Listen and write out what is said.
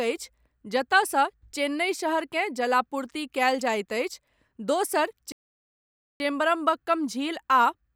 अछि जतयसँ चेन्नई शहरकेँ जलापूर्ति कयल जाइत अछि, दोसर चेम्बरमबक्कम झील आ